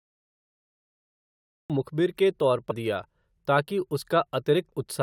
मुखबिर के तौर दिया, ताकि उसका अतिरिक्त उत्साह